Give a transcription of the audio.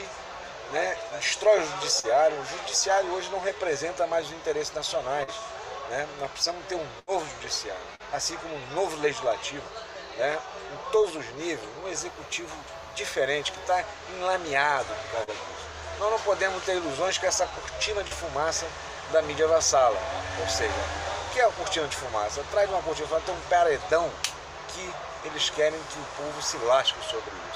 né, destrói o judiciário. O judiciário hoje não representa mais os interesses nacionais. Né? Nós precisamos ter um novo judiciário, assim como um novo legislativo, né? em todos os níveis, um executivo diferente, que está enlameado por causa disso. Nós não podemos ter ilusões com essa cortina de fumaça da mídia vassala, ou seja, que é a cortina de fumaça? Atrás de uma cortina de fumaça tem um paredão que eles querem que o povo se lasque sobre